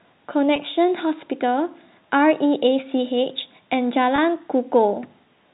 Connexion Hospital R E A C H and Jalan Kukoh